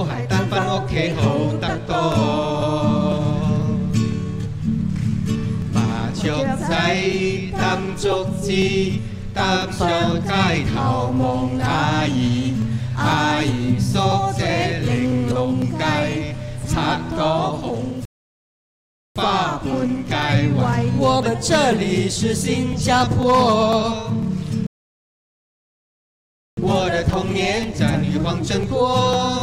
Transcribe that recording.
系担翻屋企好得多。麻雀仔蹬竹枝，搭上街头望阿姨，阿姨梳者玲珑髻，插朵红花冠髻。为我们这里是新加坡。我的童年在女王争过，